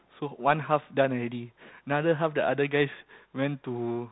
so one half done already another half the other guys went to